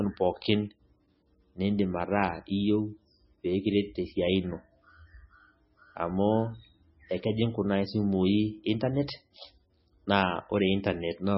pookin niidim ataa iyieu pekiret tesiai ino. Amu, ekejing' kuna simui Internet, naa ore Internet naa